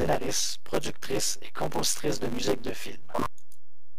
scénariste, productrice et compositrice de musique de film.